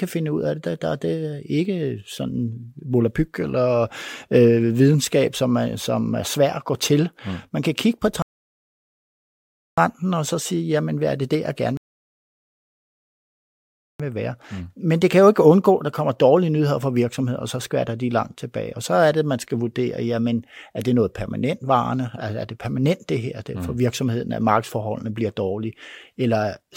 kan finde ud af det. Der, der det er ikke sådan volapyk eller øh, videnskab, som er, som er svær at gå til. Mm. Man kan kigge på trenden og så sige, jamen hvad er det det, jeg gerne vil være? Mm. Men det kan jo ikke undgå, at der kommer dårlige nyheder fra virksomheder, og så skvatter de langt tilbage. Og så er det, man skal vurdere, jamen er det noget permanent varende? Altså, er det permanent det her? Det, for mm. virksomheden, at markedsforholdene bliver dårlige? eller,